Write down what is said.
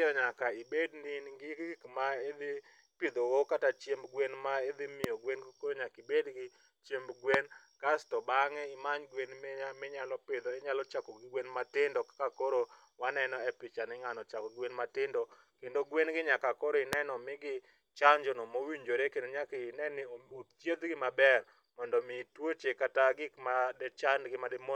nyaka ibed ni in gi gik ma ipidho go kata chiemb gwen kasto bang'e imany gwen ma nyalo pidho inyalo chako gi gwen matindo. Kaka koro waneno e picha ni ng'ano chako gi gwen matindo to gwen gi nyaka koro ine ni omigi chanjono mowinjore kendo nyaka ineni ochiedhgi maber mondo mi tuoche kata gik madichandgi madimon